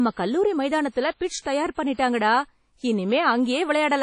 நம்ம கல்லூரி மைதானத்துல பிட்ச் தயார் பண்ணிட்டாங்க டா. இனிமே அங்கேயே விளையாடலாம்.